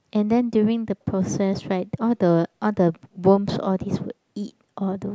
and then during the process right all the all the worms all this will eat all those